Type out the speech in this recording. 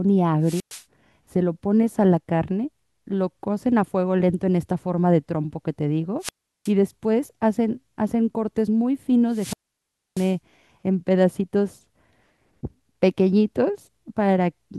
y agrio. Se lo pones a la carne, lo cocen a fuego lento en esta forma de trompo que te digo, después hacen, hacen cortes muy finos, en pedacitos pequeñitos para